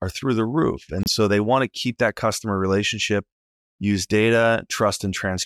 are through the roof and so they want to keep that customer relationship use data trust and